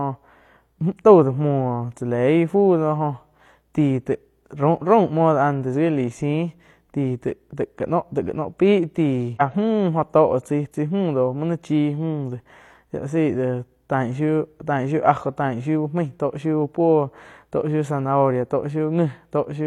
jóh mju tau de muoh chá leih ih fu lo jóh tih taig raum muo antes gi laih siih ti tai-tai ká no, ká no pai ti yáh mju oh toh chai-chai mju do muo nai chhi müh de shia la sai déh tan shiu tain aho tain shiu uh main tó shiu uh puo tó shiu zanahoria tó shiu ngi to shiu